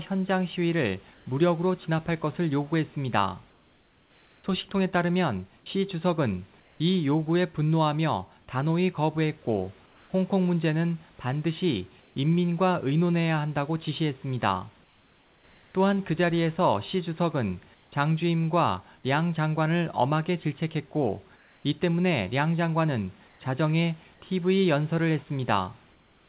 현장 시위를 무력으로 진압할 것을 요구했습니다. 소식통에 따르면 시 주석은 이 요구에 분노하며 단호히 거부했고 홍콩 문제는 반드시 인민과 의논해야 한다고 지시했습니다. 또한 그 자리에서 시 주석은 장주임과 량 장관을 엄하게 질책했고 이 때문에 량 장관은 자정에 TV 연설을 했습니다.